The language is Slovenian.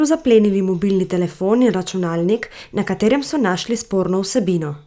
zaplenili mobilni telefon in računalnik, na katerem so našli sporno vsebino.